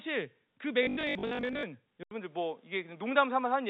사실 그 맹점이 뭐냐면은 여러분들 뭐 이게 농담 삼아 하는 얘기지만은